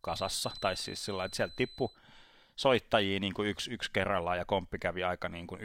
kasassa. Tai siis sillä että sieltä tippui soittajia niin kuin yksi, yksi kerrallaan ja komppi kävi aika niin kuin